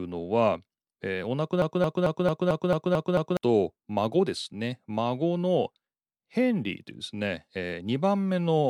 のは、えー、お亡くなと孫ですね孫のヘンリーというですね、えー、2番目の